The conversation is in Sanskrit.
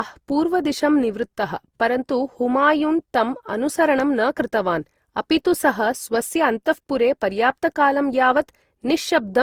पूर्वदिशं निवृत्तः, परन्तु हुमायुन् तम् अनुसरणं न कृतवान्, अपि तु सः स्वस्य अन्तःपुरे पर्याप्तकालं यावत् निश्शब्दं